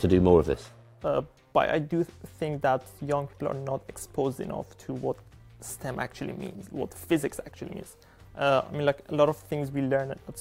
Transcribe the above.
to do more of this? Uh, but I do think that young people are not exposed enough to what STEM actually means, what physics actually means. Uh, I mean, like a lot of things we learn at